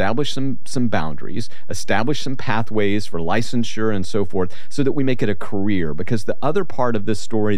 establish some, some boundaries, establish some pathways for licensure and so forth, so that we make it a career. Because the other part of this story